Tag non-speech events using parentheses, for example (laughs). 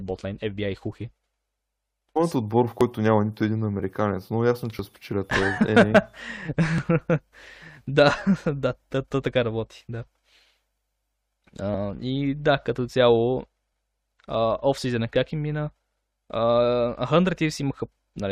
ботлайн, FBI Хухи. Моят отбор, в който няма нито един американец. Много ясно, че спечелят Е, (laughs) да, да, то, то така работи, да. А, и да, като цяло, офсизена как им мина? А, 100 Thieves имаха нали,